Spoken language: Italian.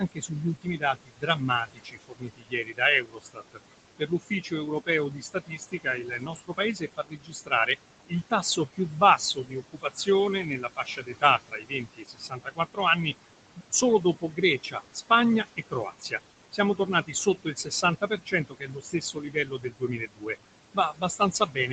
anche sugli ultimi dati drammatici forniti ieri da Eurostat. Per l'Ufficio europeo di statistica il nostro paese fa registrare il tasso più basso di occupazione nella fascia d'età tra i 20 e i 64 anni solo dopo Grecia, Spagna e Croazia. Siamo tornati sotto il 60% che è lo stesso livello del 2002. Va abbastanza bene